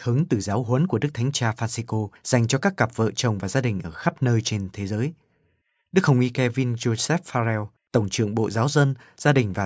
hứng từ giáo huấn của Đức Thánh Cha Francisco dành cho các cặp vợ chồng và gia đình ở khắp nơi trên thế giới. Đức Hồng Y Kevin Joseph Farrell, Tổng trưởng Bộ Giáo dân, Gia đình và